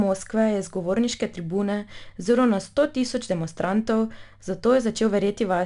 Moskve je z govorniške tribune zrl na sto tisoč demonstrantov, zato je začel verjeti